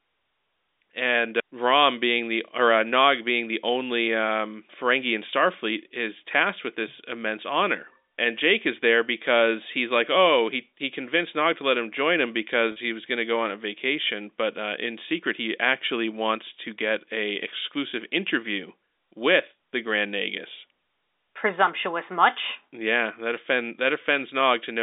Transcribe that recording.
and Rom being the or uh, Nog being the only um, Ferengi in Starfleet is tasked with this immense honor. And Jake is there because he's like, oh, he he convinced Nog to let him join him because he was going to go on a vacation, but uh, in secret he actually wants to get a exclusive interview with the Grand Nagus. Presumptuous, much. Yeah, that offend that offends Nog to